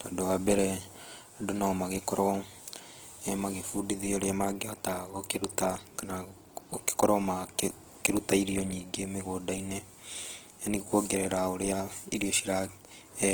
Tondũ wa mbere, andũ no magĩkorwo magĩbundithio ũrĩa mangĩhota gũkĩruta kana gũgĩkorwo makĩruta irio nyingĩ mĩgũnda-inĩ, nĩ kwongerera ũrĩa irio cirakĩrutwo